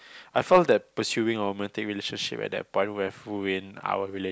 I felt that pursuing romantic relationship at that point would have ruined our